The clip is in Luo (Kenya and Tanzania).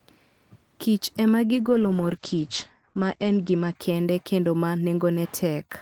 Kichema gigolo mor kich, ma en gima kende kendo ma nengone tek.